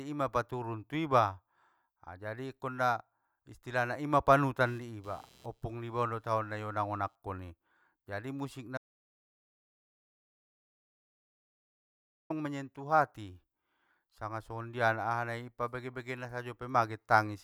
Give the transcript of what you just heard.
ima paturun tu iba!, jadi akkonna istilahna ima panutan di iba, oppung nibaon dot ahaon na i onang onang kon i, jadi musikna memang manyentuh hati, sanga songondiana ahanai i pabege bege na sajo pe ma get tangis